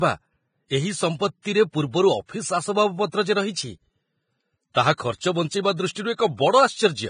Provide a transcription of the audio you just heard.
ଏହି ସମ୍ପତ୍ତିରେ ପୂର୍ବରୁ ଅଫିସ୍‌ ଆସବାବପତ୍ର ଯେ ରହିଛି, ତାହା ଖର୍ଚ୍ଚ ବଞ୍ଚେଇବା ଦୃଷ୍ଟିରୁ ଏକ ବଡ଼ ଆଶ୍ଚର୍ଯ୍ୟ!